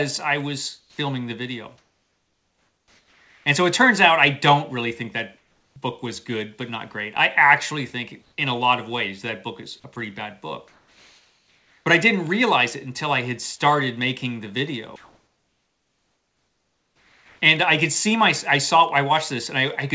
I was filming the video. And so it turns out I don't really think that book was good, but not great. I actually think, in a lot of ways, that book is a pretty bad book. But I didn't realize it until I had started making the video. And I could see my, I saw, I watched this and I, I